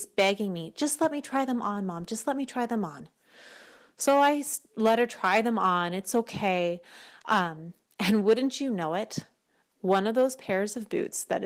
begging me, just let me try them on, mom. Just let me try them on. So I let her try them on. It's okay. Um, and wouldn't you know it, one of those pairs of boots that